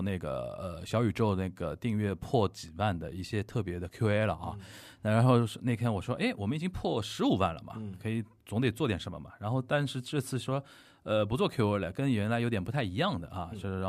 那个呃小宇宙那个订阅破几万的一些特别的 Q A 了啊，那然后那天我说，哎，我们已经破十五万了嘛，可以总得做点什么嘛。然后但是这次说。呃，不做 Q 了，跟原来有点不太一样的啊，就是然